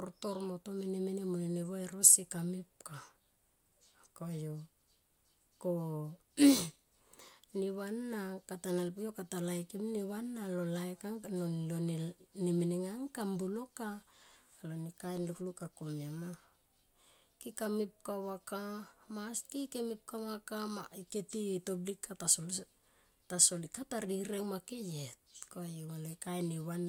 tortor mo nene buai e rosi kamepka koyu ko neva ana katanalpu yo kata laikim neva ana lo laik angka lone menengka lo bulolka do ne kain lukluk anga komia anama. Kekamepka raka maski keme pkavaka iketi to blik ka tasol katarirng make yet koyu anga lone kain neva